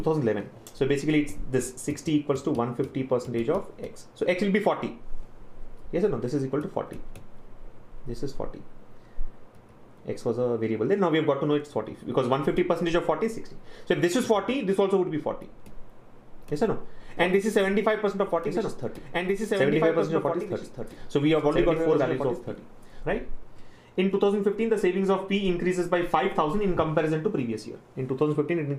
2011. So basically it's this 60 equals to 150 percentage of X. So X will be 40. Yes or no? This is equal to 40. This is 40 x was a variable then now we've got to know it's 40 because 150 percentage of 40 is 60 so if this is 40 this also would be 40 yes or no and this is 75 percent of 40 which is 30 75 percent of 40 is 30 so we have only got four values of p right in 2015 the savings of p increases by 5000 in comparison to previous year in 2015 it